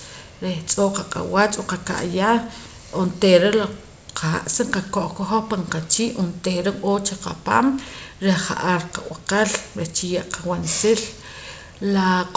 reh tz'oo' qaq'awach tz'oo' qaka'ya onteera la qa'sa nqakoj ka hoj pan qachii' onteera n'oo chaqapaam reh ja'ar qab'aqel reh chiye' qawansil la